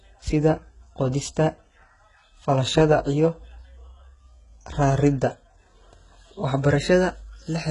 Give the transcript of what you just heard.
sida qodista, falashada iyo raridda. Waxbarashada la